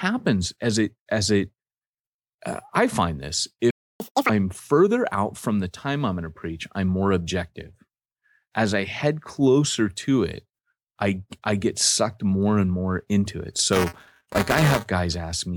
happens as it as it uh, I find this if if I'm further out from the time I'm going to preach, I'm more objective. As I head closer to it, I I get sucked more and more into it. So like I have guys ask me,